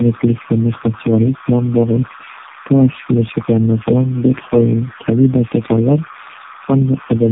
aniqlik, mehnatsevarlik bilan bog'liq klassik musiqa masalan bethoven kabi bastakorlar hamda